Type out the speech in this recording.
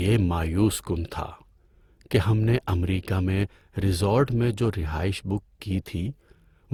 یہ مایوس کن تھا کہ ہم نے امریکہ میں ریزورٹ میں جو رہائش بک کی تھی